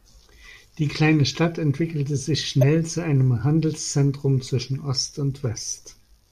Die kleine Stadt entwickelte sich schnell zu einem Handelszentrum zwischen Ost und West.